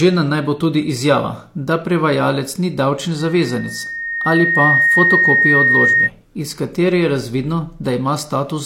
naj bo tudi izjava, da prevajalec ni davčni zavezanec, ali pa fotokopija odločbe, iz katere je razvidno, da ima status